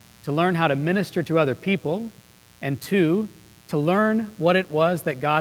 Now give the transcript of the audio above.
to learn how to minister to other people, and two, to learn what it was that God